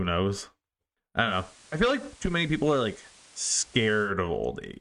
knows i don't know i feel like too many people are like scared of old